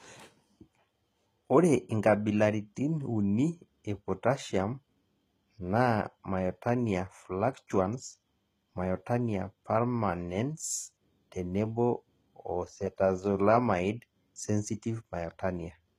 Ore inkabilaritin uni e potasiam naa myotonia fluctuans, myotonia permanens, tenebo o cetazolamide sensitive myotonia.